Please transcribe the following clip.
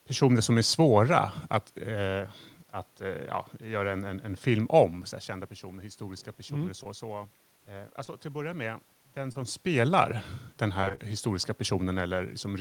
personer som är svåra att, eh, att eh, ja, göra en, en, en, film om, så kända personer, historiska personer mm. så, så eh, alltså till att börja med, den som spelar den här historiska personen eller som